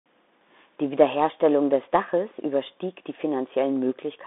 Die Wiederherstellung des Daches überstieg die finanziellen Möglichkeiten